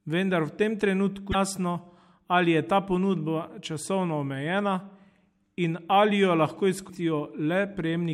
Vendar v tem trenutku jasno, ali je ta ponudba časovno omejena in ali jo lahko izkoristijo le prejemniki